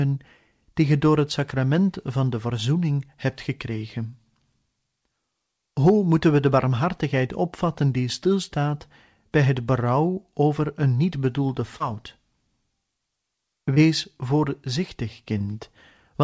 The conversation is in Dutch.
die je door het sacrament van de verzoening hebt gekregen. Hoe moeten we de barmhartigheid opvatten die stilstaat bij het berouw over een niet bedoelde fout? Wees voorzichtig, kind,